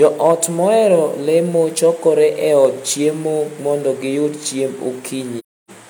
Joot mohero lemo chokore e od chiemo mondo giyud chiemb okinyi,